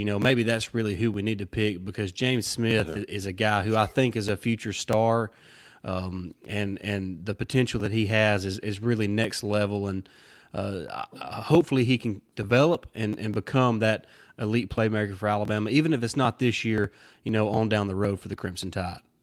You know, maybe that's really who we need to pick because James Smith yeah. is a guy who I think is a future star um, and and the potential that he has is, is really next level. And uh, hopefully he can develop and, and become that elite playmaker for Alabama, even if it's not this year, you know, on down the road for the Crimson Tide.